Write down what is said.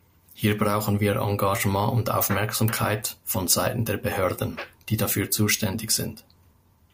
Hier brauchen wir Engagement und Aufmerksamkeit vonseiten der Behörden, die dafür zuständig sind.